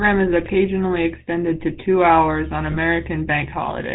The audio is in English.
is occasionally extended to two hours on American bank holidays.